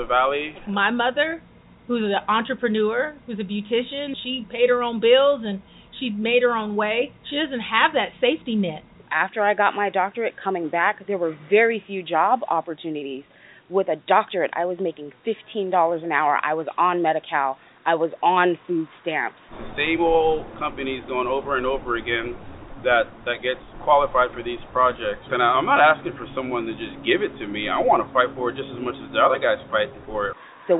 valley. My mother, who's an entrepreneur, who's a beautician, she paid her own bills and she made her own way. She doesn't have that safety net. After I got my doctorate coming back, there were very few job opportunities with a doctorate, I was making $15 an hour. I was on Medi Cal. I was on food stamps. It's the same old companies going over and over again that, that gets qualified for these projects. And I'm not asking for someone to just give it to me. I want to fight for it just as much as the other guy's fighting for it. So